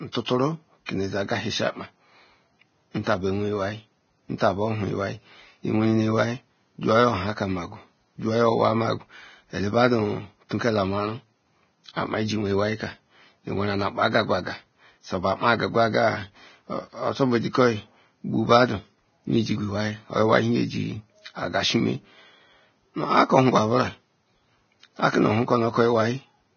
ntuturu ke me gahisie apa nta bea weyi iwai nta bohu iwai iwere iheai tiwa nye owa ta megwu iue bedu tikala amara majinwe iwaikai iwere nu apa gagwaga surbu apagwa gagwa oosorbedikwyi gbubedu ijigwu iwai iheai nha nye ogasieme nu akohuga nbura akohuko nu nkoijeai